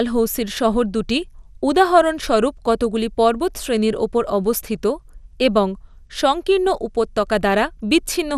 ডালহৌসি শহর দুটি উদাহরণস্বরুপ কতগুলি পর্বত শ্রেণীর ওপর অবস্থিত এবং সংঙ্কীর্ণ উপত্যকা দ্বারা বিছিন্ন